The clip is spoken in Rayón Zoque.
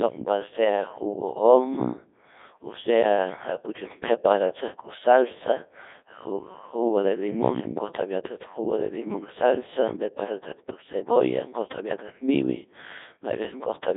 nto'nhpatä sea jugo'ojmä o sea ja'kutyät preparatzäjku salsa, jugo de limonh, nkojtapyatät jugo de limonh salsa, preparatzäktä cebolla, nkojtapyatät niwi, hay vece nkojtaptatät